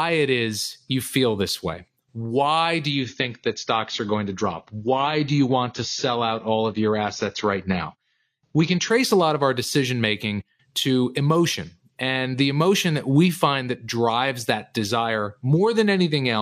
it is you feel this way. Why do you think that stocks are going to drop? Why do you want to sell out all of your assets right now? We can trace a lot of our decision making to emotion and the emotion that we find that drives that desire more than anything